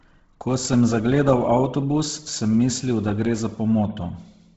Ko sem zagledal avtobus, sem mislil, da gre za pomoto.